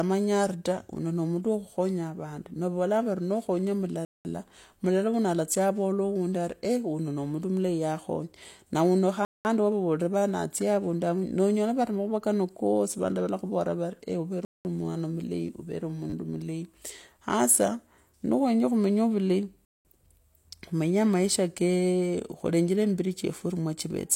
alamanya ari ta wuuno no mundu wokhulhenya vandu, nee vavokavari nokhenya mulala, wavuno atasya avoore wuundi arieeh. wuno no mundu mulei yakhonya, na wuunokhandi wa vavoleeve wuuno na tsya avundu aa, naunyola makhukikanon kosi vandu valakhuvoora vori overe murulu mulei uvere mwima mudei, hasa niwenya khumenye ovulei, khumenye maisha kee khulenjere mmbiri chefu ori mwachiveysanga